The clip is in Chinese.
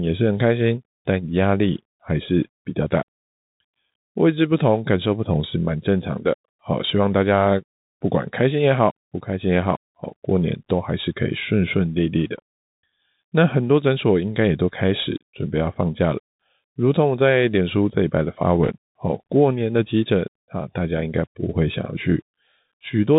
也是很开心，但压力还是比较大。位置不同，感受不同是蛮正常的。好，希望大家不管开心也好，不开心也好。好，过年都还是可以顺顺利利的。那很多诊所应该也都开始准备要放假了。如同我在脸书这一边的发文，好，过年的急诊啊，大家应该不会想要去。许多